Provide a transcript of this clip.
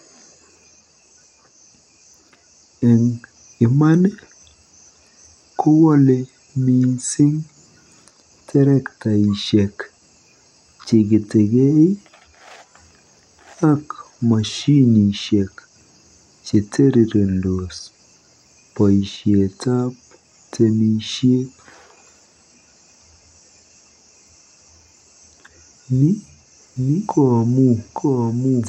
En Iman nii kowole missing terektaishek cheketegee ak moshinishek chetirirendos boishetab temishet. Nii ko amun